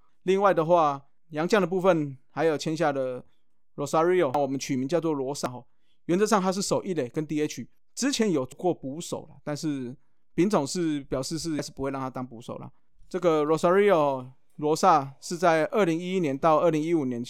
另外的话，杨将的部分还有签下的罗 r i 我们取名叫做罗哈。原则上他是守一垒跟 DH，之前有做过捕手了，但是。丙总是表示是是不会让他当捕手了。这个 Rosario 罗萨是在二零一一年到二零一五年